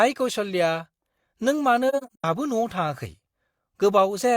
हाय कौसल्या, नों मानो दाबो न'आव थाङाखै? गोबाव